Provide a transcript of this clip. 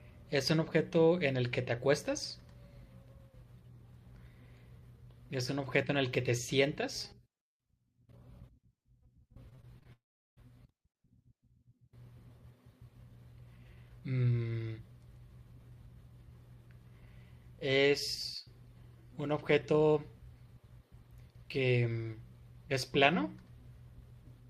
es un objeto en el que te acuestas, es un objeto en el que te sientas, Mm, es un objeto que mm, es plano,